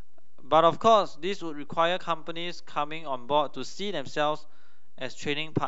but of course this would require companies coming on board to see themselves as training